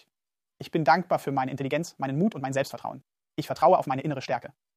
Ich bin dankbar für meine Intelligenz, meinen Mut und mein Selbstvertrauen. Ich vertraue auf meine innere Stärke.